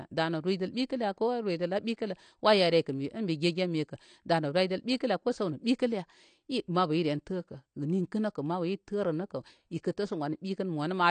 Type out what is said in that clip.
danə roydəl ɓikəl ya ko roydəl á ɓikəl lə wa yari aykə in mi ge gen mikə danə roydəl ɓikəl ya ko səw nə ɓikəl ya i mabu ire təkə ninkə nəkə mabu i tərə nəkə ikə təsən wan ɓikən monə ma